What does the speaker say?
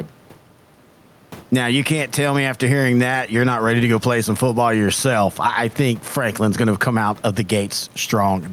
Now, you can't tell me after hearing that you're not ready to go play some football yourself. I, think Franklin's going to come out of the gates strong